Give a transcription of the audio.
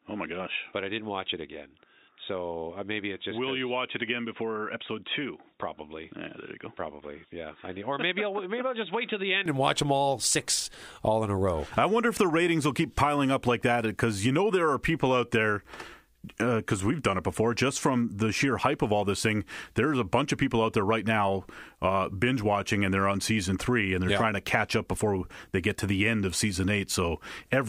Oh my gosh. But I didn't watch it again. So uh, maybe it's just. Will you watch it again before episode two? Probably. Yeah, there you go. Probably. Yeah, I need, or maybe I'll maybe I'll just wait till the end and watch them all six all in a row. I wonder if the ratings will keep piling up like that because you know there are people out there because uh, we've done it before, just from the sheer hype of all this thing, there's a bunch of people out there right now uh, binge watching and they're on season three and they're yeah. trying to catch up before they get to the end of season eight. So every